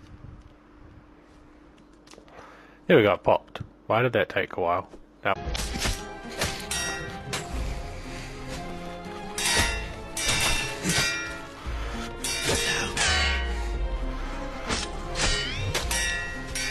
Here we got popped. Why did that take a while? Now.